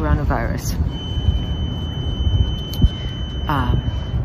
coronavirus. Um,